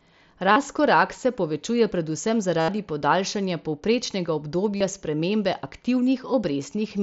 Razkorak se povečuje predvsem zaradi podaljšanja povprečnega obdobja spremembe aktivnih obrestnih